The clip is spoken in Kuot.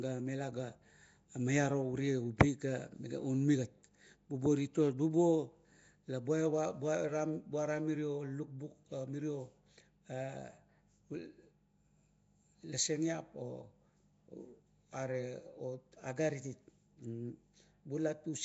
ga mela ga maiaro ure ubi un migat. Bubuo titot, bubuo la bura, buiram miro lukbuk ga mirio lasengiap o are ot agaritit bula